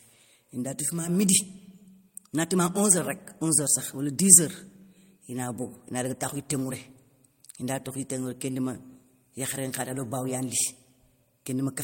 inda tifi ma midi, nati ma onzeur rek, onzeur sakh wala diseur, ina bogou inadaga takhou yité nŋwouré, inda daga takhou yité nŋwouré, kén ndima yakhaté nkha ri ado bawouya li. kén ndima